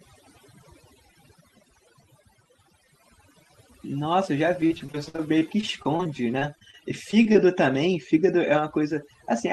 Nossa, eu já vi, tipo, o pessoal meio que esconde, né? E fígado também, fígado é uma coisa. Assim, é